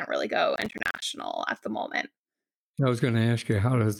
really go international at the moment. I was going to ask you how does